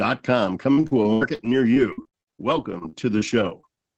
coming to a market near you. Welcome to the show.